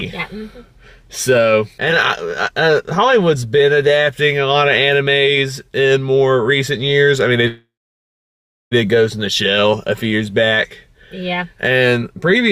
Yeah. Mm-hmm. So, and I, I, uh, Hollywood's been adapting a lot of animes in more recent years. I mean, they did Ghost in the Shell a few years back. Yeah. And previous